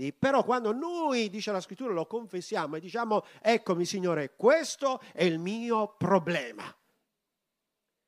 però, quando noi, dice la scrittura, lo confessiamo e diciamo, eccomi Signore, questo è il mio problema.